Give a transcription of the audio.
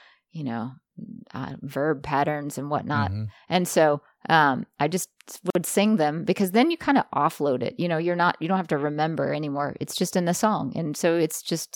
you know, uh, verb patterns and whatnot. Mm-hmm. And so um, I just would sing them because then you kind of offload it. You know, you're not, you don't have to remember anymore. It's just in the song. And so it's just